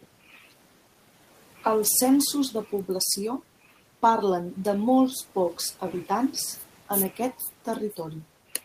Els censos de població parlen de molt pocs habitants en aquest territori.